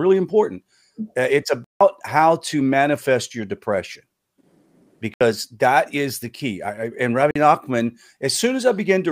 really important. Uh, it's about how to manifest your depression because that is the key. I, and Rabbi Nachman, as soon as I begin to